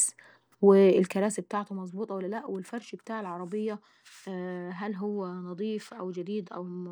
والكراسي ويشوفلي الفرش ابتاع العربية هل هو جديد او قديم